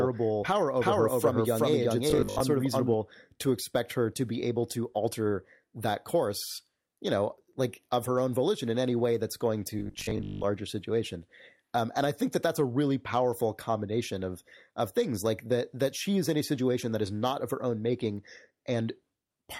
terrible power over her from a young age, it's sort of unreasonable to expect her to be able to alter that course, you know, like of her own volition in any way that's going to change her larger situation. Um, and I think that that's a really powerful combination of of things, like that that she is in a situation that is not of her own making, and